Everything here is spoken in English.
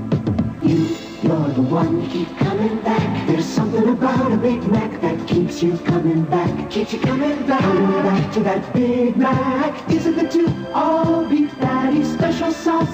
You, you're the one that keeps coming back. There's something about a Big Mac that keeps you coming back. Keeps you coming back. Coming back to that Big Mac. Isn't the 2 all beef patties, special sauce,